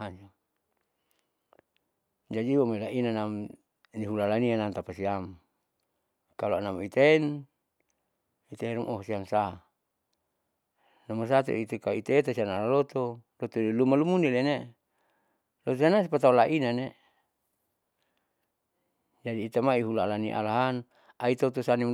hahan. Jadi amoi lainanam ihulalania tapasiam kalo anamoi itaen itaen oh siam sa nomor satu kalo ita itaeta siam halaloto totoliluma loine sosianam lipatau laina. Jadi itamai ihula alnia alahan aitoto